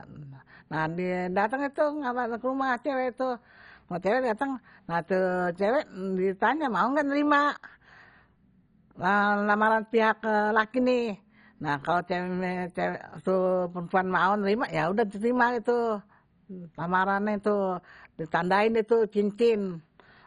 Nah, dia datang tu ke rumah cewek tu. Nah, cewek ditanya, mau enggak nerima lamaran pihak laki nih. Nah, kalau cewek tu perempuan mau nerima, ya udah terima tu lamarannya tu, ditandain tu cincin.